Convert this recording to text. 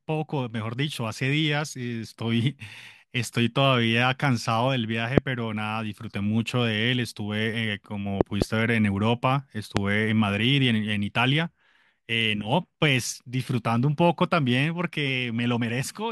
poco, mejor dicho, hace días eh, estoy, estoy todavía cansado del viaje, pero nada, disfruté mucho de él. Estuve, eh, como pudiste ver, en Europa, estuve en Madrid y en, en Italia. Eh, no, pues disfrutando un poco también porque me lo merezco